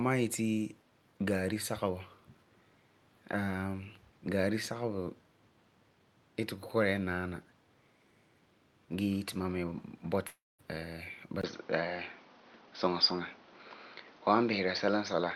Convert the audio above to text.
mam wa yeti gaari sagebɔ. gaari sagebɔ itegɔ kɔm dɛna la naana gee ti ma me bɔta ba suŋa suŋa. Fu san bisa sɛla n sɔi la,